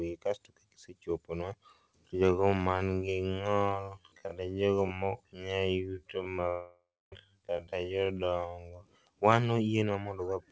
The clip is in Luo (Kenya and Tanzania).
kasto ka gise choponwa to jogo man gi ng'ol kata jogo ma ok nyal yuto kata jodongo wan oyienwa mondo